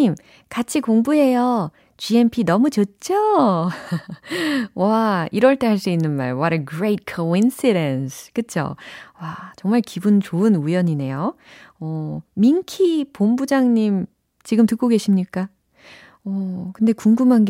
같이 공부해요. GMP 너무 좋죠? 와, 이럴 때 할 수 있는 말. What a great coincidence. 그쵸? 와, 정말 기분 좋은 우연이네요. 어, 민키 본부장님 지금 듣고 계십니까? 어, 근데 궁금한